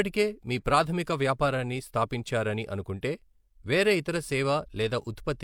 ఇప్పటికే మీ ప్రాధమిక వ్యాపారాన్ని స్థాపించారని అనుకుంటే, వేరే ఇతర సేవ లేదా ఉత్పత్తిని